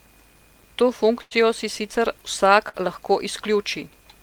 To funkcijo si sicer vsak lahko izključi.